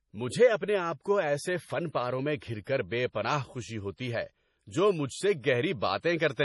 مجھے اپنے آپ کو ایسے فن پاروں میں گھِر کر بے پناہ خوشی ہوتی ہے جو مجھ سے گہری باتیں کرتے